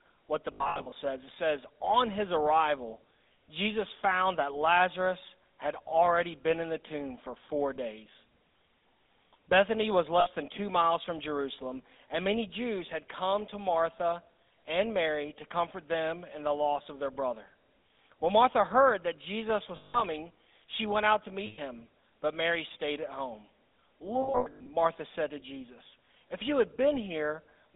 what the Bible says it says, On his arrival, Jesus found that Lazarus had already been in the tomb for four days. Bethany was less than two miles from Jerusalem, and many Jews had come to Martha and Mary to comfort them in the loss of their brother. When Martha heard that Jesus was coming, she went out to meet him, but Mary stayed at home. Lord, Martha said to Jesus, if you had been here,